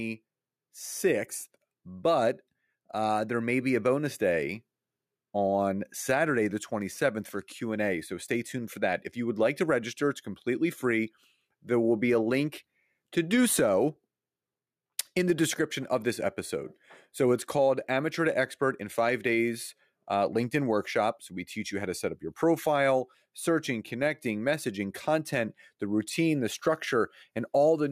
26th. But uh, there may be a bonus day on Saturday the 27th for Q&A. So stay tuned for that. If you would like to register, it's completely free. There will be a link to do so in the description of this episode. So it's called Amateur to Expert in 5 Days uh, LinkedIn Workshop. So we teach you how to set up your profile, searching, connecting, messaging, content, the routine, the structure, and all the